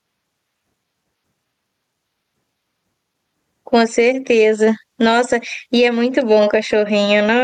Com certeza. Nossa, e é muito bom o cachorrinho.